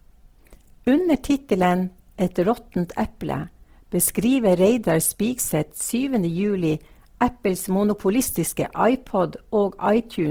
Under tittelen "Et råttent eple" beskriver Reidar Spigseth 7. juli Apples monopolistiske iPod- og